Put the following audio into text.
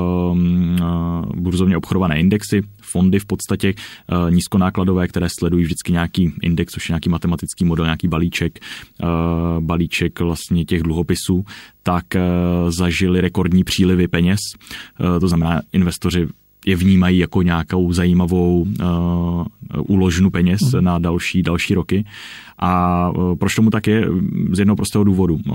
ehm, eh, burzovně obchodované indexy, fondy v podstatě eh, nízkonákladové, které sledují vždycky nějaký index, což je nějaký matematický model, nějaký balíček, balíček vlastně těch dluhopisů, tak zažili rekordní přílivy peněz. To znamená, investoři je vnímají jako nějakou zajímavou uh, úložnu peněz uh-huh. na další další roky. A uh, proč tomu tak je? Z jednoho prostého důvodu.